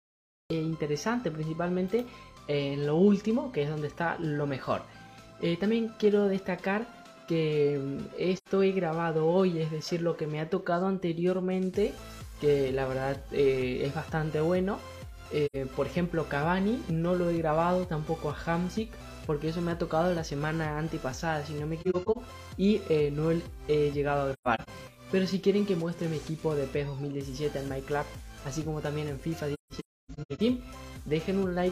interesantes, principalmente en lo último, que es donde está lo mejor. Eh, también quiero destacar que mm, esto he grabado hoy, es decir, lo que me ha tocado anteriormente, que la verdad eh, es bastante bueno. Eh, por ejemplo, Cavani no lo he grabado tampoco a Hamsik, porque eso me ha tocado la semana antepasada, si no me equivoco, y no he llegado a grabar. Pero si quieren que muestre mi equipo de PES 2017 en MyClub, así como también en FIFA 17 y Ultimate Team. Dejen un like